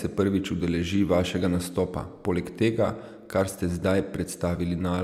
se prvič udeleži vašega nastopa, poleg tega, kar ste zdaj predstavili na